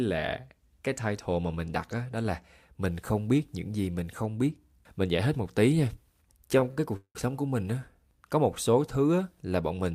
là cái title mà mình đặt á đó, là mình không biết những gì mình không biết mình giải hết một tí nha trong cái cuộc sống của mình á có một số thứ á, là bọn mình